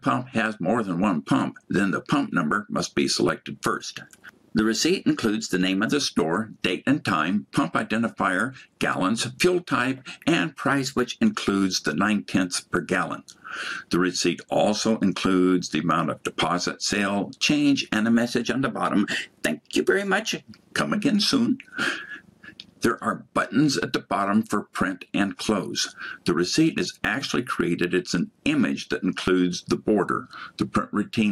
pump has more than one pump, then the pump number must be selected first. The receipt includes the name of the store, date and time, pump identifier, gallons, fuel type, and price which includes the 9 tenths per gallon. The receipt also includes the amount of deposit, sale, change, and a message on the bottom. Thank you very much. Come again soon. There are buttons at the bottom for print and close. The receipt is actually created. It's an image that includes the border. The print routine